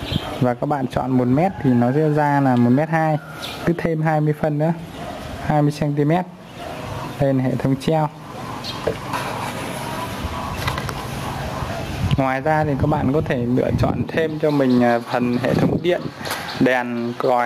và các bạn chọn một mét thì nó sẽ ra là một mét hai cứ thêm 20 phân nữa 20 cm là hệ thống treo ngoài ra thì các bạn có thể lựa chọn thêm cho mình à, phần hệ thống điện đèn còi